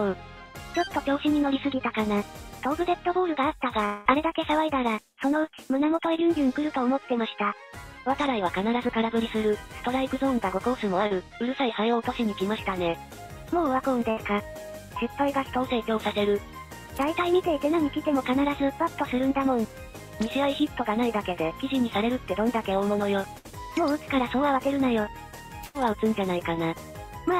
う。ちょっと調子に乗りすぎたかな。頭部デッドボールがあったが、あれだけ騒いだら、そのうち胸元へギュンギュン来ると思ってました。渡来は必ず空振りする、ストライクゾーンが5コースもある、うるさいハエを落としに来ましたね。もうワコーンですか失敗が人を成長させる。大体見ていて何来ても必ずパッとするんだもん。2試合ヒットがないだけで記事にされるってどんだけ大物よ。もう打つからそう慌てるなよ。今日は打つんじゃないかな。ま